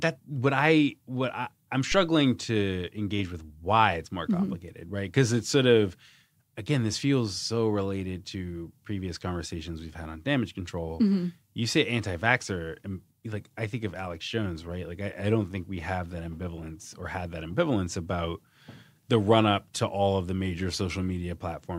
that what I what I I'm struggling to engage with why it's more mm-hmm. complicated, mm-hmm. right? Because it's sort of again, this feels so related to previous conversations we've had on damage control. Mm-hmm. You say anti-vaxxer, and like I think of Alex Jones, right? Like I, I don't think we have that ambivalence or had that ambivalence about the run up to all of the major social media platforms